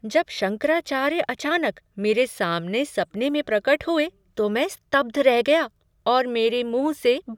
जब शंकराचार्य अचानक मेरे सामने सपने में प्रकट हुए तो मैं स्तब्ध रह गया और मेरे मुँह से